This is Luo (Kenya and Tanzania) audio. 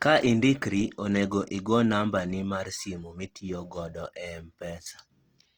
ka indikri, onego igol namba ni mar simu mitiyo kodo ei mpesa